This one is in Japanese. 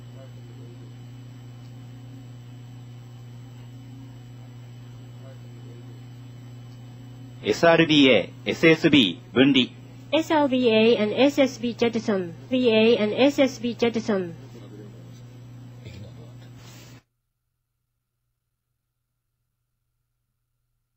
SRBA、SSB 分離 SRBA and SSB jettison